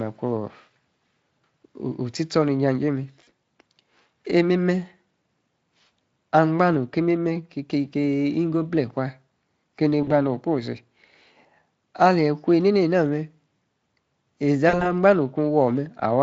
makuu ostietor. ni-ijajie. imime a agba. oh ki imime. keney. winggo biee kpa keneg gba no-okposi. ali. ikw eme-ne-ma za na agban no. kuun wor mer awa